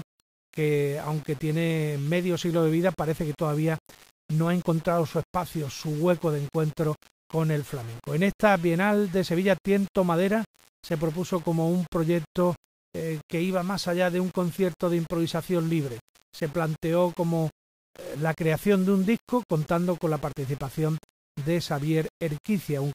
que aunque tiene medio siglo de vida, parece que todavía no ha encontrado su espacio, su hueco de encuentro con el flamenco. En esta Bienal de Sevilla, Tiento Madera se propuso como un proyecto eh, que iba más allá de un concierto de improvisación libre. Se planteó como eh, la creación de un disco contando con la participación de Xavier Erquicia, un